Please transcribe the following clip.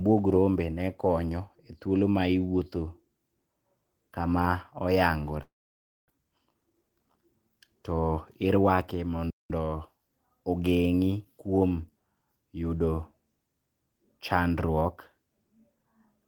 abuog rombe nekonyo e thuole mane iwuotho kama oyangore. To irwake mondo ogeng'i kuom yudo chandruok